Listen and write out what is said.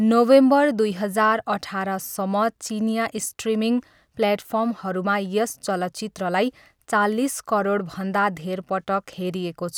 November दुई हजार अठारसम्म चिनियाँ स्ट्रिमिङ प्लेटफर्महरूमा यस चलचित्रलाई चालिस करोडभन्दा धेर पटक हेरिएको